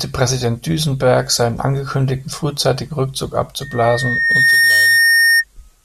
Präsident Duisenberg, seinen angekündigten frühzeitigen Rückzug abzublasen und zu bleiben.